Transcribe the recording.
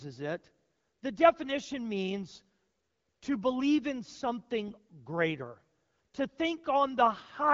it, the definition means to believe in something greater, to think on the